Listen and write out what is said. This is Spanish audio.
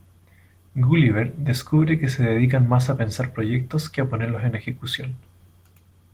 Gulliver descubre que se dedican más a pensar proyectos que a ponerlos en ejecución.